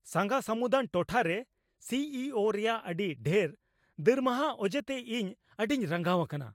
ᱥᱟᱸᱜᱷᱟ ᱥᱟᱹᱢᱩᱫᱟᱱ ᱴᱚᱴᱷᱟᱨᱮ ᱥᱤ ᱤ ᱳᱼᱨᱮᱭᱟᱜ ᱟᱹᱰᱤ ᱰᱷᱮᱨ ᱫᱟᱨᱢᱟᱦᱟ ᱚᱡᱮᱛᱮ ᱤᱧ ᱟᱹᱰᱤᱧ ᱨᱟᱸᱜᱟᱣ ᱟᱠᱟᱱᱟ ᱾